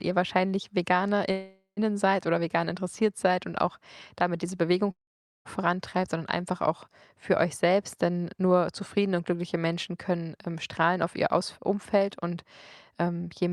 ihr wahrscheinlich VeganerInnen seid oder vegan interessiert seid und auch damit diese Bewegung vorantreibt, sondern einfach auch für euch selbst. Denn nur zufriedene und glückliche Menschen können ähm, strahlen auf ihr Aus Umfeld. Und ähm, je